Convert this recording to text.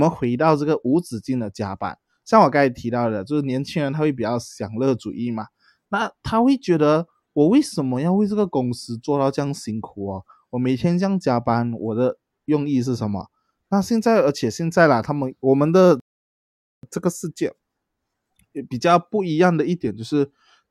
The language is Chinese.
们回到这个无止境的加班，像我刚才提到的，就是年轻人他会比较享乐主义嘛，那他会觉得我为什么要为这个公司做到这样辛苦哦？我每天这样加班，我的用意是什么？那现在，而且现在啦，他们我们的这个世界比较不一样的一点就是，